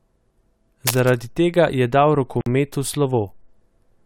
Zaradi tega je dal rokometu slovo.